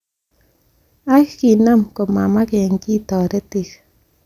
Ak kinam komamagen kiy toritik.